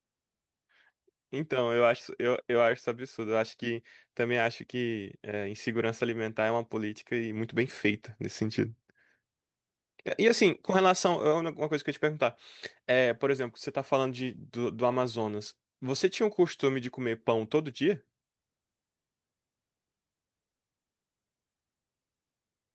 Então, eu acho, eu, eu acho isso absurdo. Eu acho que também acho que é, insegurança alimentar é uma política e muito bem feita nesse sentido. E assim, com relação, é uma uma coisa que eu ia te perguntar. É, por exemplo, você tá falando de, do, do Amazonas. Você tinha o costume de comer pão todo dia?